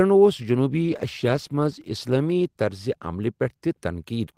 اوس جنوٗبی ایشیاہَس منٛز اسلٲمی طرزِ عملہِ پٮ۪ٹھ تہِ تنقید